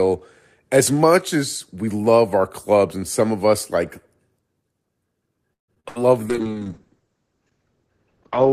As much as we love our clubs, and some of us like love them a